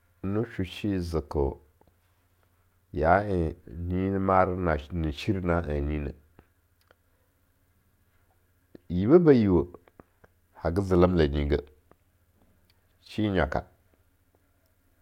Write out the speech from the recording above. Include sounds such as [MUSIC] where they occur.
ne sho shi zeke, ya en nyi ne mare [HESITATION] na shir na anyi neh, yibe ba yiuweh ha zelemlanyigeh, shi nyaka,